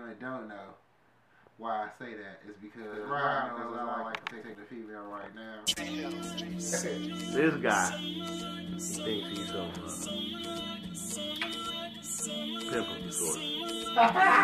and don't know why I say that is because Rob knows that I like a particular female right now. this guy thinks he's so uh,